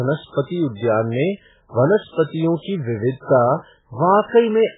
वनस्पति उद्यान में वनस्पतियों की विविधता वाकई में